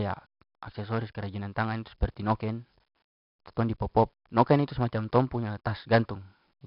asesoris kerajinan tangan seperti noken. Tong di papua noken itu semacam tong punya tas gantung